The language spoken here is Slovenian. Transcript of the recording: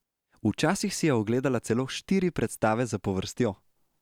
Včasih si je ogledala celo štiri predstave zapovrstjo.